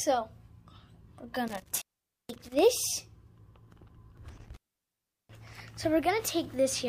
so we're gonna this. So we're gonna take this